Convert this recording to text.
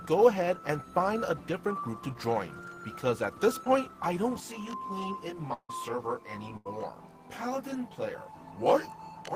go ahead and find a different group to join, because at this point, I don't see you playing in my server anymore. Paladin player. What? Are you